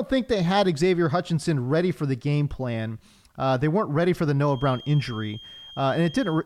think they had Xavier Hutchinson ready for the game plan. Uh, they weren't ready for the Noah Brown injury, uh, and it didn't.